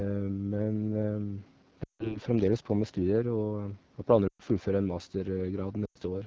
Men fremdeles på med studier, og har planer fullføre en mastergrad neste år.